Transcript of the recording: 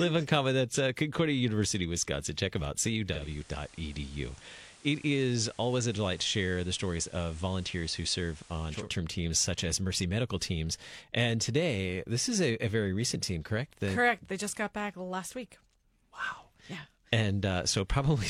Live in Common. That's uh, Concordia University, Wisconsin. Check them out, cuw.edu. It is always a delight to share the stories of volunteers who serve on short term teams, such as Mercy Medical Teams. And today, this is a, a very recent team, correct? The... correct. They just got back last week. Wow. Yeah. And uh, so, probably